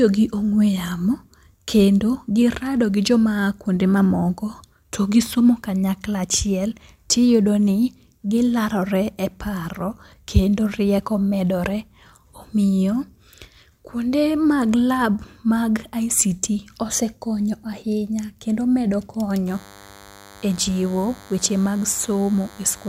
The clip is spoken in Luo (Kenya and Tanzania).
gi ong'we yamo, kendo girado gi joma a kuonde ma moko to gisomo kanyakla achiel. Tiyudo ni gilarore e paro kendo rieko medore, omiyo kuonde mag LAB mag ICT osekonyo ahinya kendo medo konyo e jiwo weche mag somo e skunde